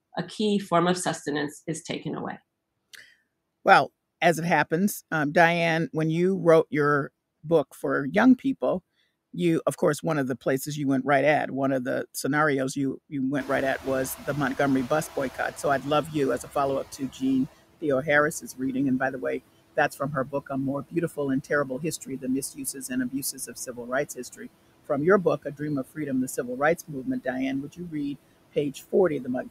a key form of sustenance is taken away. Well, as it happens, um, Diane, when you wrote your book for young people, you of course one of the places you went right at one of the scenarios you you went right at was the montgomery bus boycott so i'd love you as a follow-up to jean theo harris's reading and by the way that's from her book a more beautiful and terrible history the misuses and abuses of civil rights history from your book a dream of freedom the civil rights movement diane would you read page 40 the